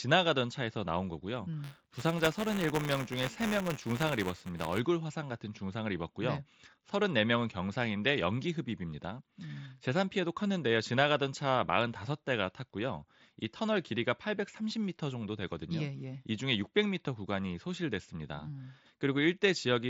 지나가던 차에서 나온 거고요. 음. 부상자 37명 중에 3명은 중상을 입었습니다. 얼굴 화상 같은 중상을 입었고요. 네. 34명은 경상인데 연기 흡입입니다. 음. 재산 피해도 컸는데요. 지나가던 차 45대가 탔고요. 이 터널 길이가 830m 정도 되거든요. 예, 예. 이 중에 600m 구간이 소실됐습니다. 음. 그리고 일대 지역이